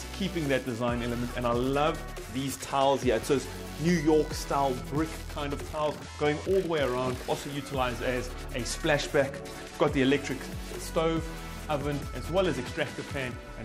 keeping that design element. And I love these tiles here. It says New York style brick kind of tiles going all the way around, also utilized as a splashback. Got the electric stove, oven, as well as extractor fan. And